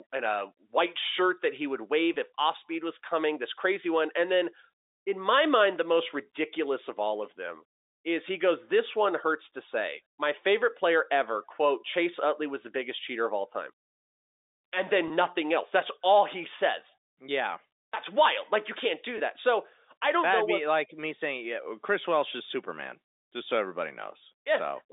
and a white shirt that he would wave if off speed was coming. This crazy one, and then in my mind, the most ridiculous of all of them is he goes, This one hurts to say. My favorite player ever, quote, Chase Utley was the biggest cheater of all time. And then nothing else. That's all he says. Yeah. That's wild. Like you can't do that. So I don't That'd know. What- like me saying, yeah, Chris Welsh is Superman just so everybody knows. Yeah. So